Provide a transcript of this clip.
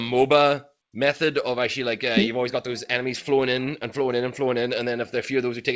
MOBA method of actually like uh, hmm? you've always got those enemies flowing in and flowing in and flowing in, and then if there are few of those are taken